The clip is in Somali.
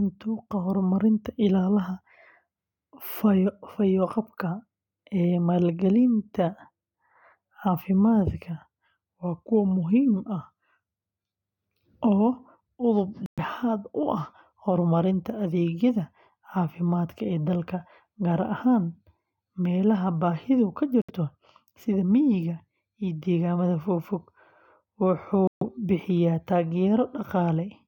Sanduuqa Horumarinta Illaaha Fayoqabka ee maalgelinta caafimaadka waa kuwo muhiim ah oo udub dhexaad u ah horumarinta adeegyada caafimaad ee dalka, gaar ahaan meelaha baahidu ka jirto sida miyiga iyo deegaannada fog, wuxuu bixiyaa taageero dhaqaale